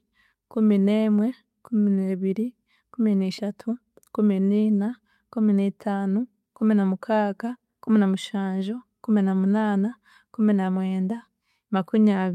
Kuminemwe Kumineebiri, Kuminishatu, Kuminiina, Kuminitaana, Kuminamukaaga, Kuminamushanju, Kuminamunaana, Kuminamwenda Makunyabiri,